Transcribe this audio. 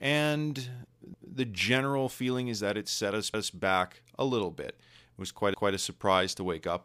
and the general feeling is that it set us back a little bit was quite a surprise to wake up